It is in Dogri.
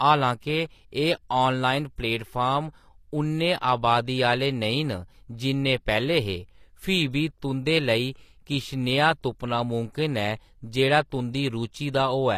हालांके एह्‌‌ ऑनलाइन प्लेटफार्म उन्ने अबादी आह्‌‌‌ले नेईं न जिन्ने पैह्‌‌‌ले हे, फ्ही बी तुंʼदे लेई किश नेहा तुप्पना मुमकन ऐ जेह्‌‌ड़ा तुंʼदी रुचि दा होऐ।